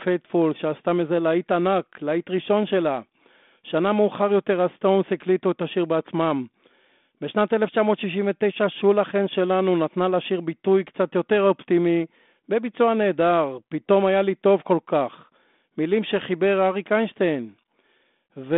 פייטפול, שעשתה מזה להיט ענק, להיט ראשון שלה. שנה מאוחר יותר הסטונס הקליטו את השיר בעצמם. בשנת 1969 שולה חן שלנו נתנה לשיר ביטוי קצת יותר אופטימי, בביצוע נהדר, פתאום היה לי טוב כל כך. מילים שחיבר אריק איינשטיין.